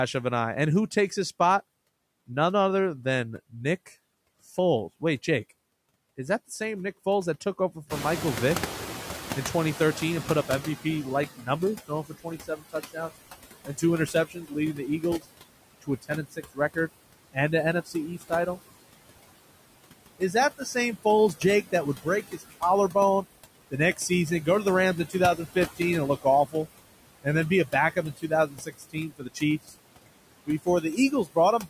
of an eye. And who takes his spot? None other than Nick Foles. Wait, Jake, is that the same Nick Foles that took over from Michael Vick in 2013 and put up MVP like numbers, throwing for 27 touchdowns and two interceptions, leading the Eagles to a 10 and 6 record and an NFC East title? Is that the same Foles, Jake, that would break his collarbone the next season, go to the Rams in 2015 and look awful, and then be a backup in 2016 for the Chiefs before the Eagles brought him